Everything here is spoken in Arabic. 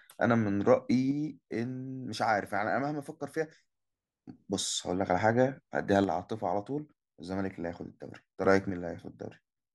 انا من رايي ان مش عارف يعني انا مهما افكر فيها بص هقول لك على حاجة أديها للعاطفة على طول الزمالك اللي هياخد الدوري أنت رأيك مين اللي هياخد الدوري؟